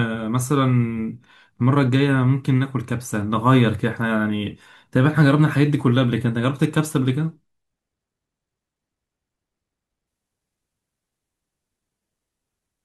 آه، مثلا المره الجايه ممكن ناكل كبسه نغير كده احنا يعني تقريبا احنا جربنا الحاجات دي كلها قبل كده انت جربت الكبسه قبل كده